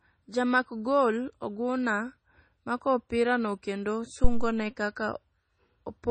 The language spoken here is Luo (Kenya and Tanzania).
,jamak gol Oguna mako opira no kendo sungone kaka